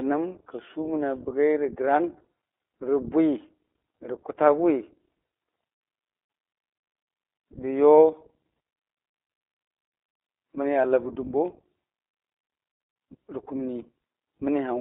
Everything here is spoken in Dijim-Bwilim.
nəm kasuməna bəgai rəgraan rə bwi rə kʊtagʊwi, bəyo məni alabə dumbo rə kumnii məni hangʊ